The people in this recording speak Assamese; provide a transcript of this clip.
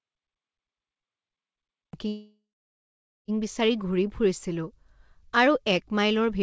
দেওবাৰে পাৰ্কিং বিচাৰি ঘূৰি ফুৰিছিলো আৰু এক মাইলৰ